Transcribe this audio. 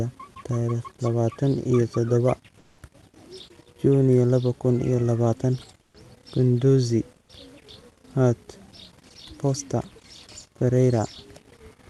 dariqh labataan iyo todoba juunyo laba kun iyo labataan: Guendouzi, Hart, Forster, Pereira,